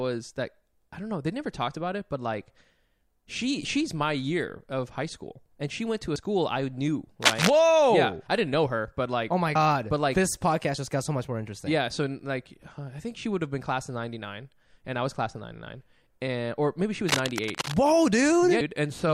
was that I don't know. They never talked about it, but like she she's my year of high school and she went to a school I knew, right? Whoa! Yeah, I didn't know her, but like, oh my god! But like, this podcast just got so much more interesting. Yeah, so like, uh, I think she would have been class of '99, and I was class of '99, and or maybe she was '98. Whoa, dude! Yeah, dude. And so